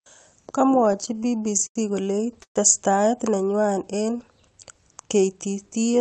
Kamuachi BBC kole testaet nenywa eng keititiet